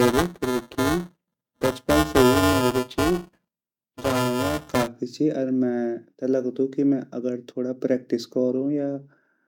चोलु किलेकी बचपन से ही मेरी रुचि गाणो मा काफी ची अर मै लगदु की अगर मैं थोड़ा प्रैक्टिस करलु या